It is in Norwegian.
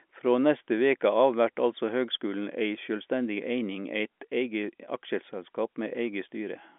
Frå neste veke av vert altså høgskulen ei sjølvstendig eining, eit eige aksjeselskap med eige styre.